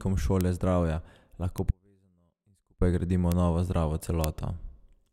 Šole zdravja, lahko skupaj gradimo novo zdravo celoto.